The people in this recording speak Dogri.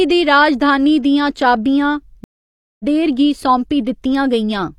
दी राजधानी दियां चाबियाँ नादेर गी सौंपी दित्ती गेइआं।